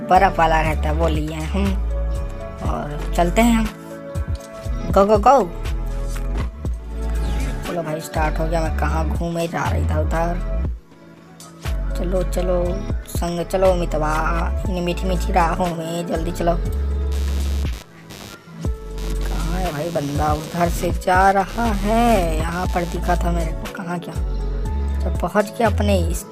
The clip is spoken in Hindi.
बर्फ़ वाला रहता है वो लिए हैं हम और चलते हैं हम गो गो गो चलो भाई स्टार्ट हो गया मैं कहाँ घूमे जा रही था उधर चलो चलो संग चलो मितवा इन मीठी मीठी राहों में जल्दी चलो कहाँ है भाई बंदा उधर से जा रहा है यहाँ पर दिखा था मेरे को कहाँ क्या जब तो पहुँच के अपने